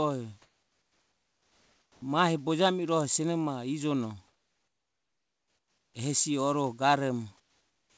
rohe mahe bojemi i rohe o mahe bojemi i rohe sionomaho ijono hesi oroho garomo